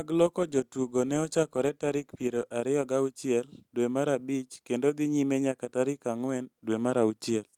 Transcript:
loko jotugo ne ochakore tarik piero ariyo gi auchiel dwe mar abich kendo dhi nyime nyaka tarik ang'wen dwe mar auchiel.